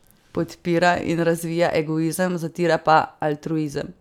Podpira in razvija egoizem, zatira pa altruizem.